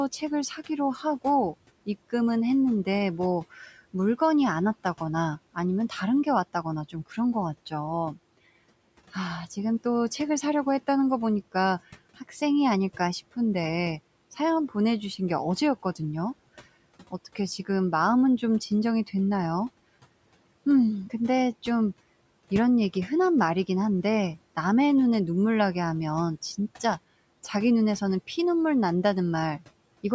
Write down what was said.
책을 사기로 하고 입금은 했는데 뭐 물건이 안 왔다거나 아니면 다른 게 왔다거나 좀 그런 것 같죠. 아, 지금 또 책을 사려고 했다는 거 보니까 학생이 아닐까 싶은데 사연 보내주신 게 어제였거든요. 어떻게 지금 마음은 좀 진정이 됐나요? 음, 근데 좀 이런 얘기 흔한 말이긴 한데 남의 눈에 눈물 나게 하면 진짜 자기 눈에서는 피눈물 난다는 말, 이거